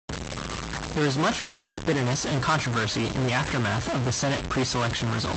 There was much bitterness and controversy in the aftermath of the Senate preselection result.